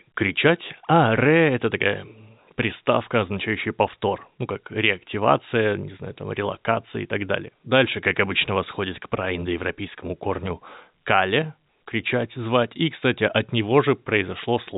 «кричать», а «ре» – это такая приставка, означающая повтор, ну как реактивация, не знаю, там релокация и так далее. Дальше, как обычно, восходит к праиндоевропейскому корню «кале», кричать, звать, и, кстати, от него же произошло